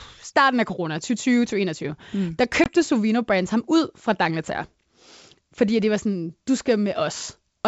starten af corona, 2020-2021, mm. der købte Sovino Brands ham ud fra Dangleterre. Fordi det var sådan, du skal med os. Og